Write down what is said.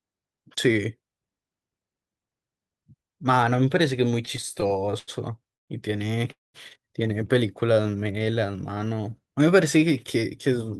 Sí, mano, me parece que es muy chistoso y tiene, tiene películas melas, mano. A mí me parece que, que, que es